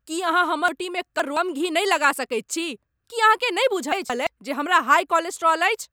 की अहाँ हमर रोटीमे कम घी नहि लगा सकैत छी? की अहाँकेँ नहि बूझल अछि जे हमरा हाइ कोलेस्ट्रॉल अछि?